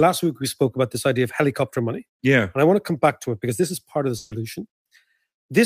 last week we spoke about this idea of helicopter money. Yeah. And I want to come back to it because this is part of the solution. This